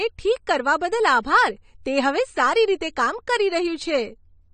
ઠીક કરવા બદલ આભાર. તે હવે સારી રીતે કામ કરી રહ્યું છે.